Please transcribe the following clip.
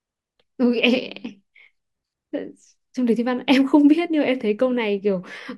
Ôi, ê, ê. Trong đề thi văn em không biết nhưng mà em thấy câu này kiểu